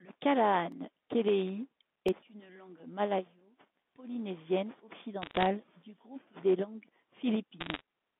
Le kallahan keley-i est une langue malayo-polynésienne occidentale du groupe des langues philippines.